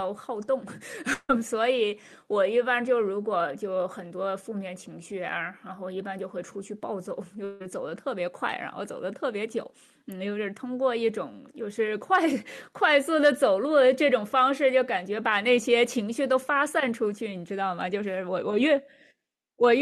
好动，所以我一般就如果就很多负面情绪啊，然后一般就会出去暴走，就走的特别快，然后走的特别久。嗯，就是通过一种就是快 快速的走路的这种方式，就感觉把那些情绪都发散出去，你知道吗？就是我我越我